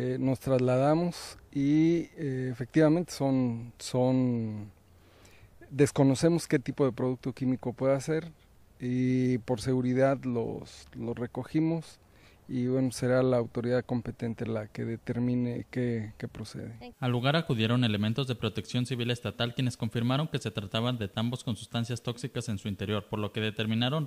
Eh, nos trasladamos y eh, efectivamente son, son, desconocemos qué tipo de producto químico puede hacer y por seguridad los, los recogimos y bueno, será la autoridad competente la que determine qué, procede. Al lugar acudieron elementos de protección civil estatal quienes confirmaron que se trataban de tambos con sustancias tóxicas en su interior, por lo que determinaron